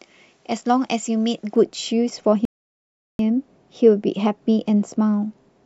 as long as you made good shoes for him he would be happy and smile